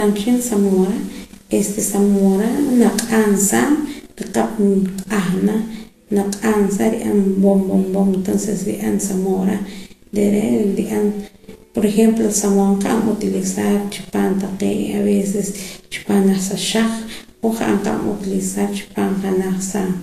cha wehchin este sa moora sa moora naq'ahsaam nriqap nq'ahna naq'ansaam pa nri'an bom bom bom entonces nri'an sa moora re' re' nri'an por ejemplo sa moora nqa'an utilizar chi paam aveces chi paam janaj sa xaj o ja'ar nqa'an utilizar chi paam